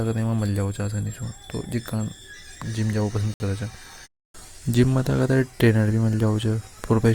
जीम में तो ट्रेनर मिल जावे च प्रोफेशनल